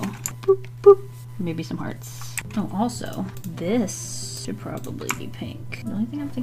Boop, boop. Maybe some hearts. Oh, also, this should probably be pink. The only thing I'm thinking